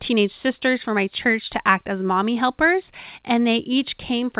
teenage sisters for my church to act as mommy helpers, and they each came for